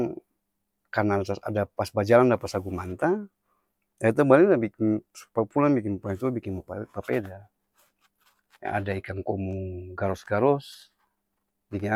kanal ada pas bajalang dapa sagu manta, la beta bali la biking, bawa pulang biking maitua biking papeda, ada ikang komu garos-garos biking